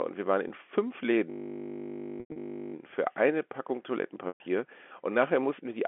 und wir waren in fünf Läden für eine Packung Toilettenpapier und nachher mussten wir die